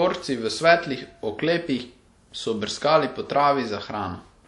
Škorci v svetlih oklepih so brskali po travi za hrano.